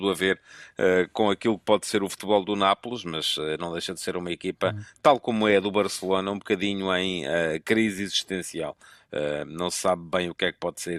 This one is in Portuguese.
a ver uh, com aquilo que pode ser o futebol do Nápoles, mas uh, não deixa de ser uma equipa, uhum. tal como é a do Barcelona, um bocadinho em uh, crise existencial. não se sabe bem o que é que pode sair